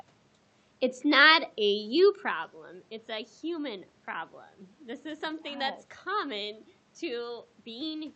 it's not a you problem, it's a human problem. This is something yes. that's common to being